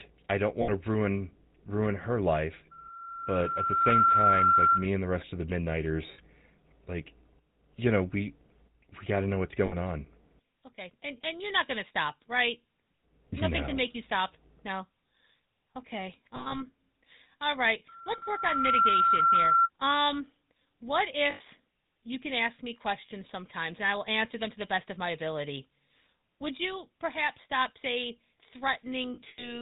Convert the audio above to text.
I don't want to ruin ruin her life. But at the same time, like me and the rest of the Midnighters, like you know, we we got to know what's going on. Okay, and and you're not gonna stop, right? Nothing no. can make you stop. No. Okay. Um. All right. Let's work on mitigation here. Um. What if? you can ask me questions sometimes, and I will answer them to the best of my ability. Would you perhaps stop, say, threatening to